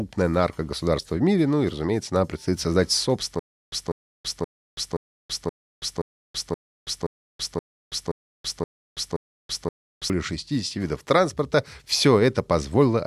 крупное наркогосударство в мире. Ну и, разумеется, нам предстоит создать собственного более 60 видов транспорта — все это позволило